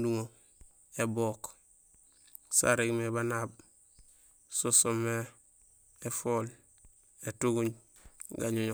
émunduŋo, ébook; sarégmé banaab so soomé: éfool, étuguñ, gañoñokéén.